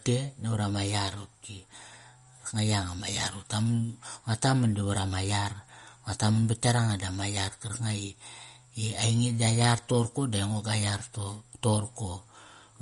rote e, navar ama yar opki. Karkanga yanga ma yar utaman, ngua taman di varama yar. Ngua taman bat yaranga dama yar karkanga i, i ainge gia yar toqorko da aingo gua yar to, toqorko